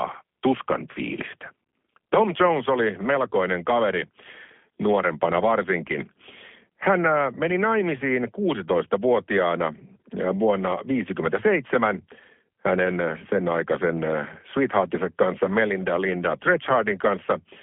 tuskan fiilistä. Tom Jones oli melkoinen kaveri, nuorempana varsinkin. Hän äh, meni naimisiin 16-vuotiaana vuonna 1957 hänen sen aikaisen äh, sweetheartinsa kanssa Melinda Linda Trechardin kanssa.